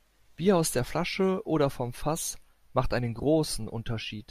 Bier aus der Flasche oder vom Fass macht einen großen Unterschied.